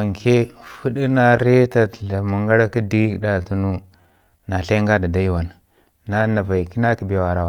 tawank fuɗuna reta dlamən gara ki ɗigigɗa na tlayin ga da daa yiwun, nan na viaki naike bee mi wara